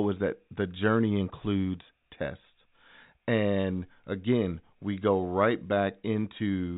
is that the journey includes tests and again we go right back into